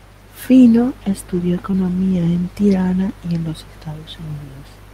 Fino estudió economía en Tirana y en los Estados Unidos.